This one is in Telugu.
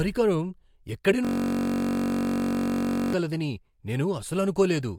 పరికరం ఎక్కడి అవగలదని నేను అసలు అనుకోలేదు.